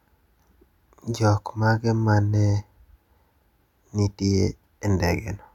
Jokmage ma ne nitie e ndege no?